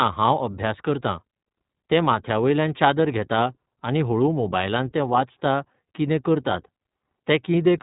हांव अभ्यास करता तें माथ्यावयल्यान चादर घेता आनी होळू मॉबायलान तें वाचता कितें करतात तें कितें